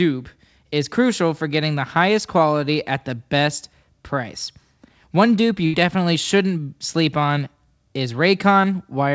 dupe is crucial for getting the highest quality at the best price. One dupe you definitely shouldn't sleep on is Raycon